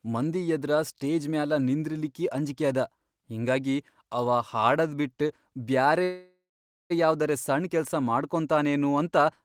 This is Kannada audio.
ಮಂದಿಯದ್ರ ಸ್ಟೇಜ್ ಮ್ಯಾಲ ನಿಂದ್ರಲಿಕ್ಕಿ ಅಂಜ್ಕ್ಯದ ಹಿಂಗಾಗಿ ಅವಾ ಹಾಡದ್ ಬಿಟ್ ಬ್ಯಾರೆ ಯಾವ್ದರೆ ಸಣ್ ಕೆಲ್ಸ ಮಾಡ್ಕೊಂತಾನೇನೂ ಅಂತ